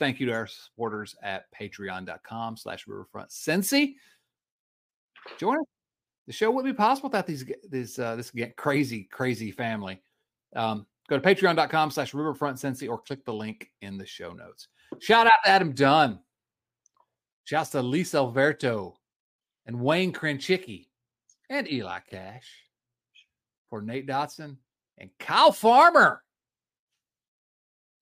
thank you to our supporters at patreon.com slash Riverfront Cincy. Join us. The show wouldn't be possible without these, these uh, this crazy, crazy family. Um, go to patreon.com slash Riverfront Cincy or click the link in the show notes. Shout out to Adam Dunn Jasta Luis Alberto and Wayne Krenchicki and Eli Cash for Nate Dotson and Kyle Farmer.